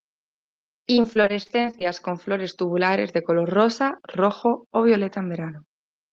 Inflorescencias con flores tubulares de color rosa, rojo o violeta en verano.